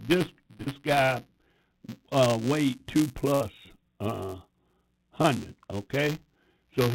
this this guy uh, weighed two plus, uh, hundred, okay, so